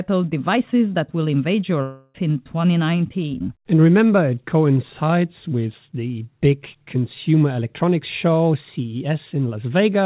titled Devices That Will Invade Your in 2019. And remember, it coincides with the big consumer electronics show, CES, in Las Vegas,